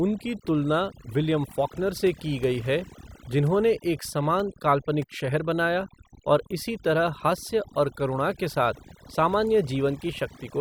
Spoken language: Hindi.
उनकी तुलना विलियम फ़ॉक्नर से की गई है जिन्होंने एक समान काल्पनिक शहर बनाया और इसी तरह हास्य और करुणा के साथ सामान्य जीवन की शक्ति